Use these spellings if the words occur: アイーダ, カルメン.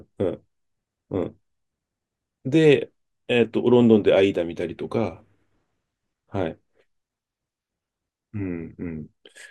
メン、うん、うん。で、えっと、ロンドンでアイーダ見たりとか、はい。うん、うん。